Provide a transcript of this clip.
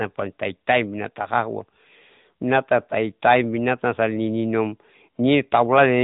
yang paling taitai binatan hahuam, binatan taitai binatan salininuam niutaulalin